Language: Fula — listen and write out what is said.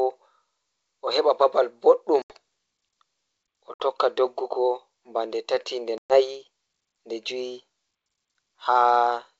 hardi nder waɗde cakka kono to nduuɗum tan. Ndeen miijo ɓuri